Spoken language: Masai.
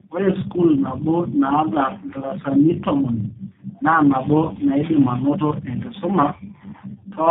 ore sukuul nabio naata ndarsani tomon, naa nabo naidim anoto enakisuma